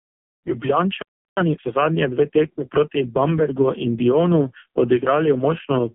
Ljubljančani so zadnje dve tekmi proti Bambergu in Dijonu odigrali v močno